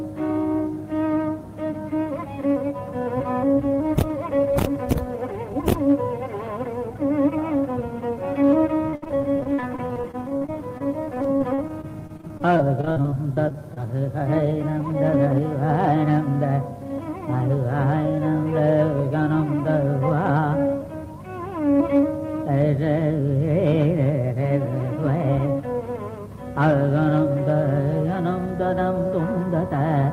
यनं दैवयनं लवगणं दर्वा अगणं दगनं दनं तुं दता